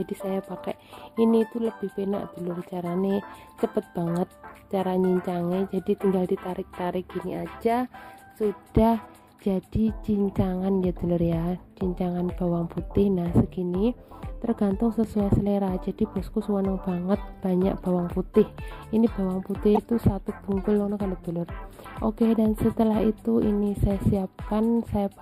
jadi saya pakai ini itu lebih enak dulur caranya cepet banget cara nyincangnya jadi tinggal ditarik-tarik gini aja sudah jadi cincangan ya telur ya cincangan bawang putih nah segini tergantung sesuai selera jadi bosku suwaneng banget banyak bawang putih ini bawang putih itu satu bungkul lono kalau dulur oke dan setelah itu ini saya siapkan saya